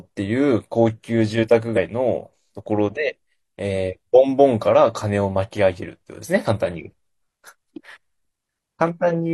っていう高級住宅街のところで、えーボンボンから金を巻き上げるってことですね、簡単に言う。簡単に